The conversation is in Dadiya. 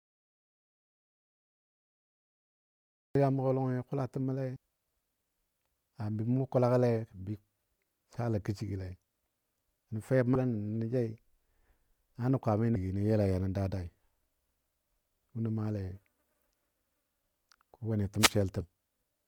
maajigɔ. a mʊgɔ lɔngi kula təmole, kambi mʊ kəlagəle, bi sala kəshigɔle nə fe jəjalən nə jai na nə kwami keligi nə yəla ya nə dadai. Jʊ nən maale kowanne təm seltəm.